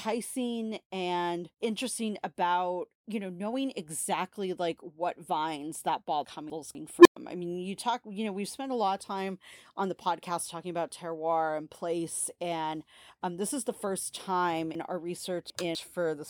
enticing and interesting about you know knowing exactly like what vines that bottle's coming from i mean you talk you know we've spent a lot of time on the podcast talking about terroir and place and um, this is the first time in our research for this